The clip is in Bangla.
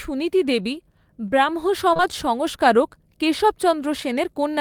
সুনীতি দেবী ব্রাহ্ম সমাজ সংস্কারক কেশব চন্দ্র সেনের কন্যা